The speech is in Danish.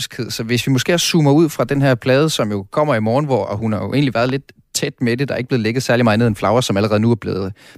voldsked. Så hvis vi måske også zoomer ud fra den her plade, som jo kommer i morgen, hvor hun har jo egentlig været lidt tæt med det. Der er ikke blevet lægget særlig meget ned en flower, som allerede nu er blevet,